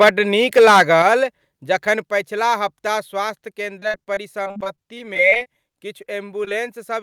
बड्ड नीक लागल जखन पछिला हप्ता स्वास्थ्य केंद्रक परिसम्पत्ति मे किछु एम्बुलेंस सब